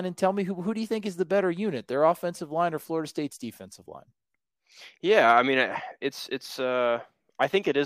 and tell me who, who do you think is the better unit, their offensive line or Florida State's defensive line? Yeah, I mean, eh, it's it's. Uh, I think it is